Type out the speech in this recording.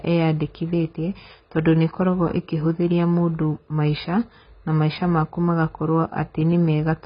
eyandĩkithĩtie, tondũ nĩ ĩkoragwo ĩkĩhũthĩria mũndũ maica, na maica maku magakorwo atĩ nĩ mega,